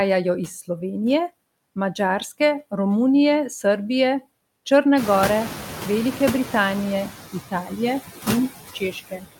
iz Slovenije, Madžarske, Romunije, Srbije, Črne Gore, Velike Britanije, Italije in Češke.